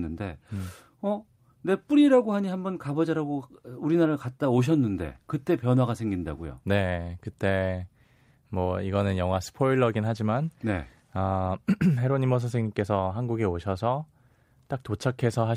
지냈는데 음. 어, 내 뿌리라고 하니 한번 가보자라고 우리나라를 갔다 오셨는데 그때 변화가 생긴다고요. 네, 그때 뭐 이거는 영화 스포일러긴 하지만 네. 아, 헤로니머 선생님께서 한국에 오셔서 딱 도착해서